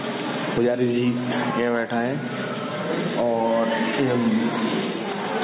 पुजारी जी ये बैठा है और